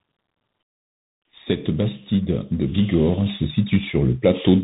Cette bastide de Bigorre se situe sur le plateau de